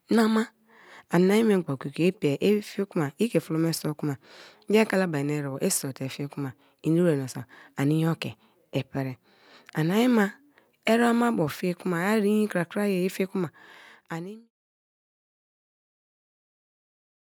nama ani memgba go-go-ye i pa ifie kuma i ke flo me soa kuma iyer kalabari na erebo i soate fie kuma i inimi ba miniso ani inyo ke i pirii ani ma erema ibo fie kuma krakraye i fie kuma ani omie te i oju kri ibi wer,